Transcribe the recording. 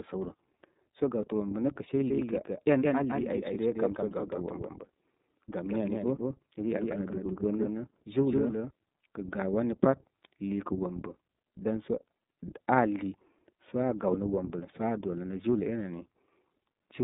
Kə̀ səw rə. So gawtəl wom bə nə́ kə’ sai lìì kə eń a a líí áy so re ye kamsə yə gaw təl wombəl. Gam ńi̍ ani bə mɪ bə’yalkə̀ nə̄ du̍ kə̀ gəənə’ jiwlə’ kə’ ga’ wanya fat lìì kə wombə damso aa lìì sə aa gawnə wombəl so aa dolənə jiwlə e’nī ani. Jiwla’